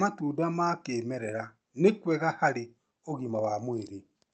matunda ma kĩmera ni kwega harĩ ũgima wa mwĩrĩ